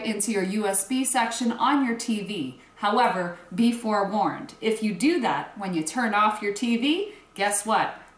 into your USB section on your TV. However, be forewarned, if you do that when you turn off your TV, guess what?